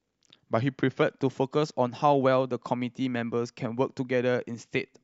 but he preferred to focus on how well the committee members can work together instead